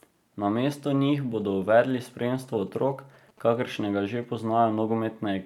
Namesto njih bodo uvedli spremstvo otrok, kakršnega že poznajo nogometne